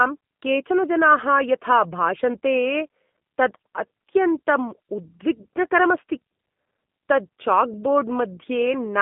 केचन जनाः यथा भाषन्ते तत् अत्यन्तं उद्विग्नकरम् अस्ति, तत् चाक्बोर्ड् मध्ये